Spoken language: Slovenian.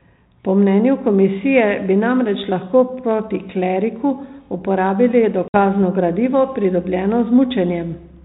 Po mnenju komisije bi namreč lahko proti kleriku uporabili dokazno gradivo, pridobljeno z mučenjem.